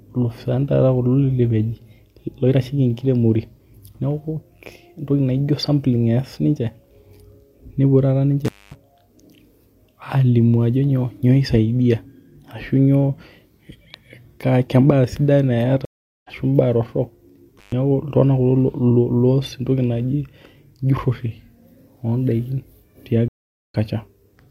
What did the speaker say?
kulo loopisani loitasheki enkiremore neeku entoki naiko sampling ees ninche nepuo taata ninche Alimu ajo nyoo isaidia ashu inyoo kee baa sidan eeta ashu kee baa torok neeku iltung'ana kulo loos ebae naji ejurore oo daikin te agriculture